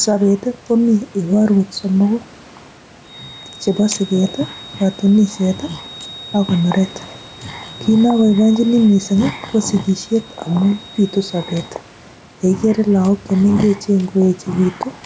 sobet komi igorwek somogu, chebo: siket, katunisiet ak konoret. Kit ne oboiboinchini mising ko sigisiet amun bitu sobet. Ye igere lagok che mengechen koechekitu,